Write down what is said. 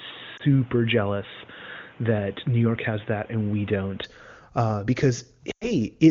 super jealous that New York has that and we don't, uh, because hey,